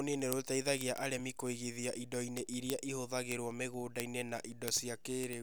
ni rũteithagia arĩmi kũigithia indo-inĩ iria ihũthagĩrũo mũgũnda-inĩ na indo cia kĩĩrĩu